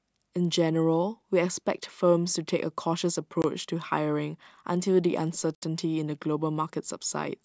in general we expect firms to take A cautious approach to hiring until the uncertainty in the global market subsides